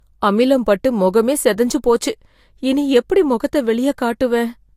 அமிலம் பட்டு முகமே சிதஞ்சு போச்சு இனி எப்படி மொகத்த வெளிய காட்டுவேன்